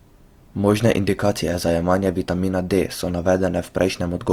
Možne indikacije za jemanje vitamina D so navedene v prejšnjem